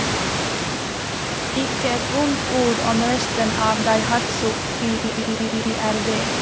Ikke et vondt ord om resten av Daihatsu YRV.